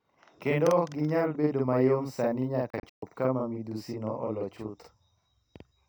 kendo ok ginyal bedo mayom sani nyaka chop kama midhusino olo chuth.